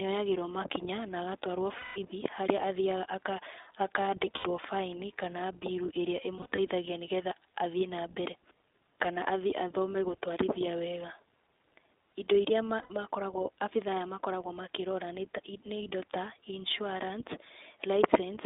nĩ oyagĩrwo makinya, na agatwarwo borithi, harĩa athiaga akandĩkĩrwo baĩni kana mbiru ĩrĩa ĩmũteithagia nĩgetha athiĩ na mbere. Kana athi athome gũtwarithia wega. Indo irĩa makoragwo abithaa aya makoragwo makĩrora nĩ ta nĩ indo ta insurance, license,